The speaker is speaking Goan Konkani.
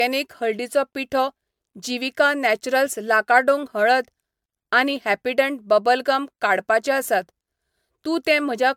ऑर्गेनिक हळदीची पिठो, जीविका नॅचरल्स लाकाडोंग हळद आनी हॅपीडेंट बबल गम काडपाचे आसात, तूं ते म्हज्या